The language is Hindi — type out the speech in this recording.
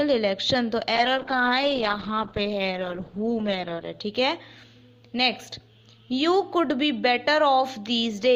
इलेक्शन तो error कहाँ है यहाँ पे है error whom error है ठीक है next you could be better off these